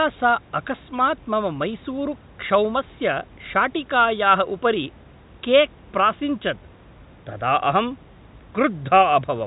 सा अकस्मात् मम मैसूरुक्षौमस्य शाटिकायाः उपरि केक् प्रासिञ्चत् तदा अहं क्रुद्धा अभवम्।